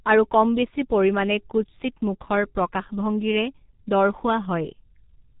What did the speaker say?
আৰু কম বেছি পৰিমাণে কুৎসিত মুখৰ প্ৰকাশভংগিৰে দৰ্শোৱা হয়।